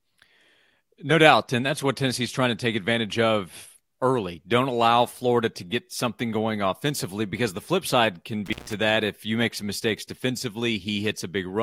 No doubt, and that's what Tennessee's trying to take advantage of early. Don't allow Florida to get something going offensively because the flip side can that if you make some mistakes defensively, he hits a big